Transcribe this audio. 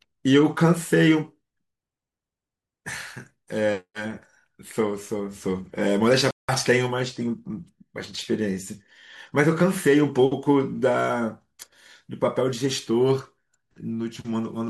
E eu cansei um É, Sou, sou, sou. É, modéstia parte, tenho, mas tenho bastante experiência. Mas eu cansei um pouco da, do papel de gestor no último ano, ano